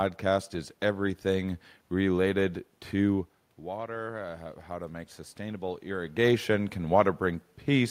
podcast is everything related to water, uh, how to make sustainable irrigation, can water bring peace,